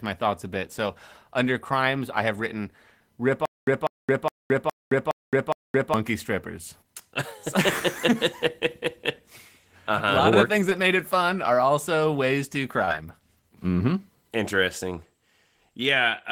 my thoughts a bit. So under crimes, I have written rip monkey strippers. Uh-huh. A lot of the things that made it fun are also ways to crime. Mm-hmm. Interesting. Yeah.